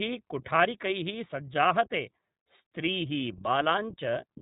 कुठारिकैः सज्जाः ते, स्त्रीः बालान् च